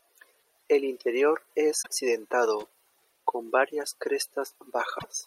El interior es accidentado, con varias crestas bajas.